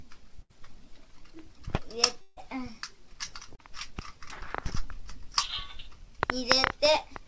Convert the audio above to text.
入れて、入れて